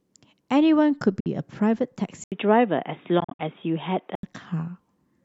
anyone could be a pirate taxi driver as long as you had a car